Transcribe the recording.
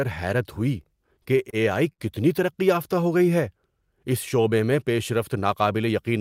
حیرت ہوئی کہ اے آئی کتنی ترقی یافتہ ہو گئی ہے۔ اس شعبے میں پیش رفت ناقابل یقین